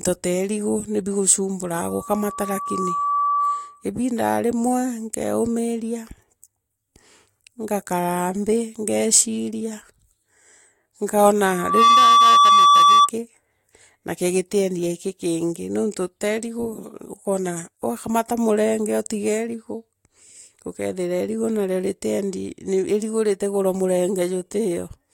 into ta irigu. nibigochumburaa gokemata lakini imbindaa rimwe nkeemiria ngakara nthii ngeechima. nkona riu ndaaga gokomata giki na githendia gii kingi nontu tengo nokwona woikamata murenge utige irigo ukeethira irigo navio vitiendio irigo ritigurwa murenge jutio.